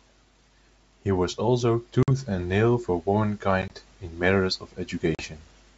He was also "tooth and nail for womankind" in matters of education.